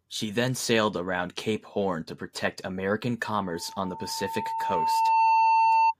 She then sailed around Cape Horn to protect American commerce on the Pacific coast.